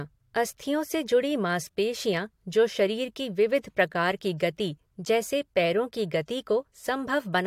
अस्थियों से जुड़ी मांसपेशियाँ जो शरीर की विविध प्रकार की गति जैसे पैरों की गति को संभव